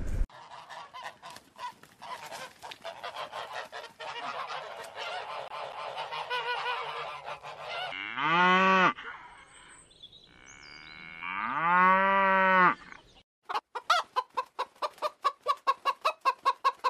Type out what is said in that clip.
Ah!